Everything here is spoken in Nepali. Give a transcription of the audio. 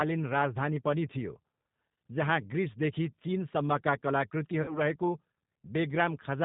राजधानी पनि थियो, जहाँ ग्रिसदेखि चिनसम्मका कलाकृतिहरू रहेको 'बेग्राम